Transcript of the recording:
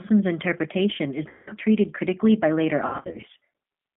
Nilsson's interpretation is not treated critically by later authors.